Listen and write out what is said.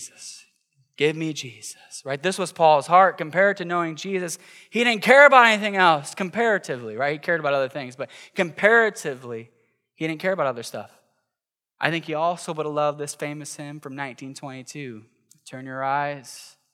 Jesus. Give me Jesus, right? This was Paul's heart compared to knowing Jesus. He didn't care about anything else comparatively, right? He cared about other things, but comparatively, he didn't care about other stuff. I think he also would have loved this famous hymn from 1922 Turn your eyes